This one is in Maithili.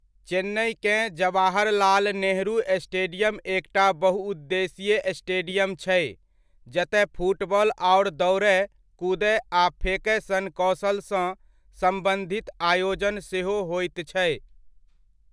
चेन्नइकेँ जवाहरलाल नेहरू स्टेडियम एकटा बहुउद्देशीय स्टेडियम छै जतय फुटबॉल आओर दौड़य, कूदय आ फेकय सन कौशलसँ सम्बन्धित आयोजन सेहो होइत छै।